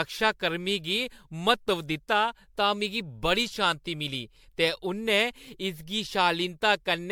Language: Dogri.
सुरक्षाकर्मी गी म्हत्तव दित्ता तां मिगी बड़ी शान्ति मिली, ते उʼन्नै इसगी शालीनता कन्नै